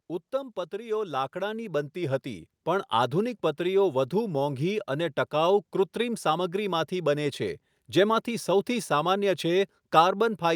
ઉત્તમ પતરીઓ લાકડાની બનતી હતી પણ આધુનિક પતરીઓ વધુ મોંઘી અને ટકાઉ કૃત્રિમ સામગ્રીમાંથી બને છે, જેમાંથી સૌથી સામાન્ય છે કાર્બન